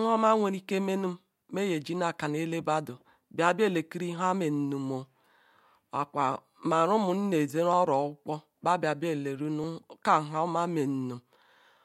nhaoma nwerieke menum maye ji kenu elebedu bia befeki nha nr num ma rumwn bezk nu oro kwukwo barbia be leru nu kam bu nha oma mereum